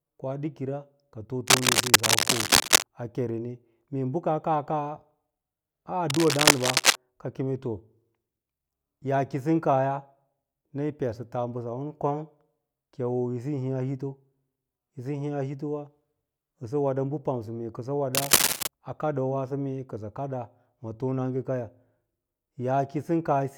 ko a dikira ka tone sea ko a kere ni meen bə ka kaa kaa a addua darin ba ka keme to yaa ki yi sən kaaya mee yi pədsa taa mbəsawan kom ki wo yi sə hiiya info ki yi sən hiiya infowa əsə weda bə pamsə kəsə nedaba a kaɗad naaso mee kəsə kada ma tonnagekay yaa kiyi sən kaasiyi